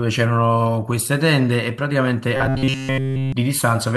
c'erano queste tende e praticamente a 10 metri di distanza